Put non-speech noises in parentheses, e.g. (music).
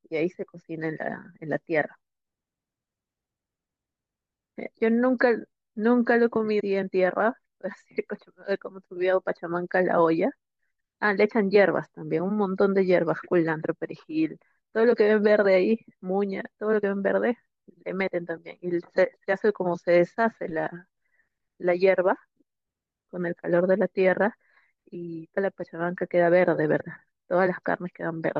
y ahí se cocina en la, en la tierra. Eh, Yo nunca, nunca lo he comido así en tierra, (laughs) así como he comido pachamanca en la olla Ah, le echan hierbas también, un montón de hierbas, culantro, perejil, todo lo que ven verde ahí, muña, todo lo que ven verde, le meten también. Y se, se hace como se deshace la, la hierba con el calor de la tierra y toda la pachamanca queda verde, verde, la- todas las carnes quedan verdes.